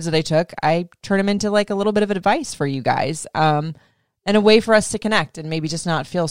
that I took, I turn them into like a little bit of advice for you guys. Um, and a way for us to connect and maybe just not feel